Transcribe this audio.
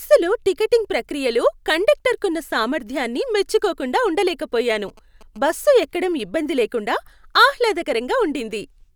బస్సులో టికెటింగ్ ప్రక్రియలో కండక్టర్కున్న సామర్థ్యాన్ని మెచ్చుకోకుండా ఉండలేకపోయాను. బస్సు ఎక్కడం ఇబ్బంది లేకుండా, ఆహ్లాదకరంగా ఉండింది.